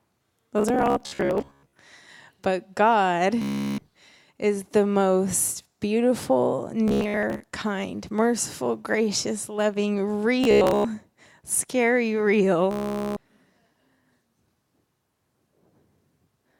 Those are all true. But God is the most beautiful, near, kind, merciful, gracious, loving, real, scary, real